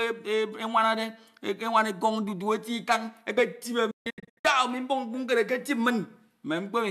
enwanade, enwana ekọñ esi ikan etip tau, ami mleọñ mkpu nkere ke etip min Mme mkpo enni